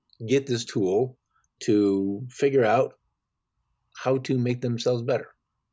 get this tool to figure out how to make themselves better.